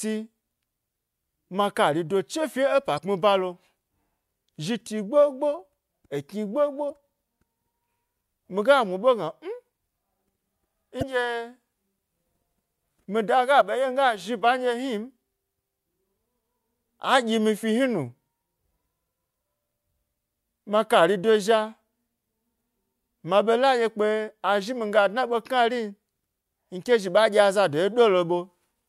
tsi mi a kari do che fi ė epa kpmi balo, zhiti gbogbo eloni gbogbo miga mu ɓe gna mm, nɗye mida ga ɓe mi ya zhi ba nɗye hnim a ɗyi mifi hni nu, miakari do zha, ma ɓe la ɗye kpe azhi ɗye miga ɗna ɓe knarin nke zhi ɓa ɗye azado ye ɗo lo ɓe,